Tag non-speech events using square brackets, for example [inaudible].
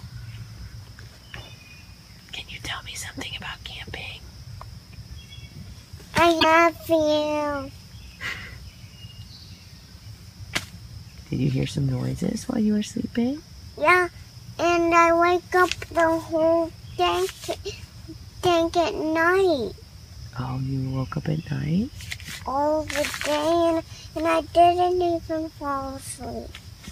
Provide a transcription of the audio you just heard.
Can you tell me something about camping? I love you. [sighs] Did you hear some noises while you were sleeping? Yeah, and I wake up the whole tank tank at night woke up at night? All the day, and, and I didn't even fall asleep.